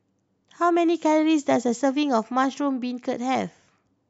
how many calories does a serving of mushroom beancurd have